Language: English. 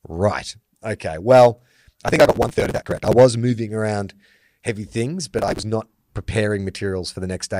Right. Okay. Well, I think I got one third of that correct. I was moving around heavy things, but I was not preparing materials for the next day